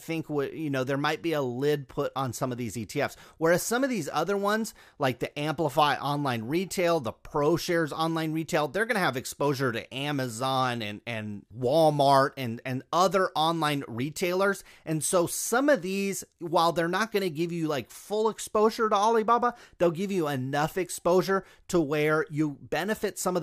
think, would you know, there might be a lid put on some of these ETFs. Whereas some of these other ones, like the Amplify Online Retail, the ProShares Online Retail, they're going to have exposure to Amazon and and Walmart and and other online retailers. And so some of these, while they're not going to give you like full exposure to Alibaba, they'll give you enough exposure to where you benefit some of